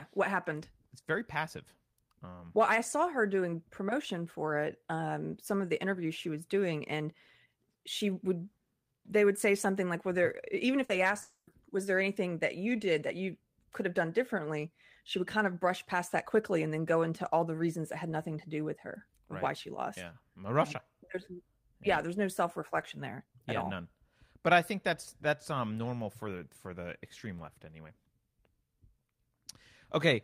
What happened? It's very passive. Um, well, I saw her doing promotion for it. Um, some of the interviews she was doing, and she would, they would say something like, "Were there?" Even if they asked "Was there anything that you did that you could have done differently?" She would kind of brush past that quickly, and then go into all the reasons that had nothing to do with her right. why she lost. Yeah, um, Russia. There's, yeah. yeah. there's no self reflection there. yeah, all. none. But I think that's that's um normal for the for the extreme left anyway. Okay,